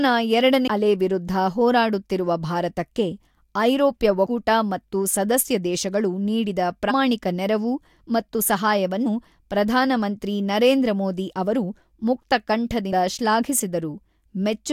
ಎರಡನೇ ಅಲೆ ವಿರುದ್ಧ ಹೋರಾಡುತ್ತಿರುವ ಭಾರತಕ್ಕೆ ಐರೋಪ್ಯ ಒಕ್ಕೂಟ ಮತ್ತು ಸದಸ್ಯ ದೇಶಗಳು ನೀಡಿದ ಪ್ರಾಮಾಣಿಕ ನೆರವು ಮತ್ತು ಸಹಾಯವನ್ನು ಪ್ರಧಾನ ಮಂತ್ರಿ ನರೇಂದ್ರ ಮೋದಿ ಅವರು ಮುಕ್ತಕಂಠದಿಂದ ಶ್ಲಾಘಿಸಿದರು, ಮೆಚ್ಚುಗೆ